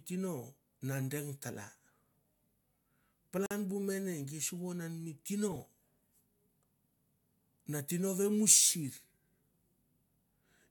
tino na deng tala bu mene gi suvon on mi tino na tino vamusir,